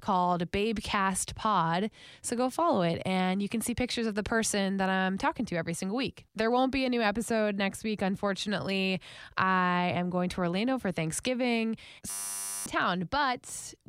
called Babecast Pod. So go follow it and you can see pictures of the person that I'm talking to every single week. There won't be a new episode next week, unfortunately. I am going to Orlando for Thanksgiving, so town, but